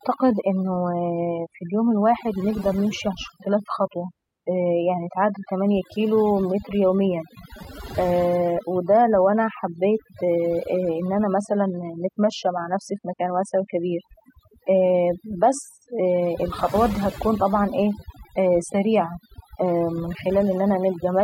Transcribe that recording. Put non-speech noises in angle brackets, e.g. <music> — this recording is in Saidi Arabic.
اعتقد انه <hesitation> ف اليوم الواحد نقدر نمشي عشرتلاف خطوة في اليوم الواحد وتعادل تمانية كيلو متر يوميا. <hesitation> ودا لو انا حبيت ان انا نتمشى مع نفسي مثلا في مكان واسع وكابير. بس الخطوات دي هتكون سريعة من ان انا نبقى